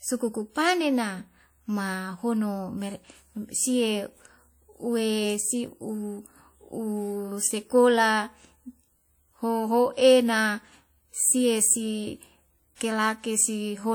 suku kok pane na mahono mere' sie uwe si'u u sekola hoho'ena sie si kelake si